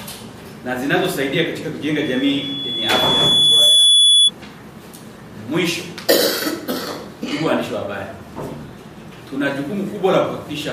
na zinazosaidia katika kujenga jamii yenye afya bora ya akili. Mwisho, ndugu waandishi wa habari, tuna jukumu kubwa la kuhakikisha